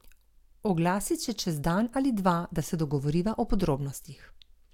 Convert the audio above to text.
Oglasi se čez dan ali dva, da se dogovoriva o podrobnostih.